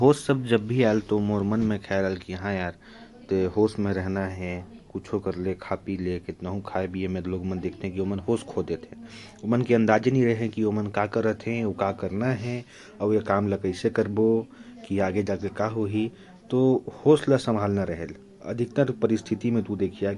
शब्द आए तो, दिमाग में सबसे पहले यही आता है। जैसे, खाने-पीने में अक्सर लोग होश खो देते हैं। कभी कोई हादसा हो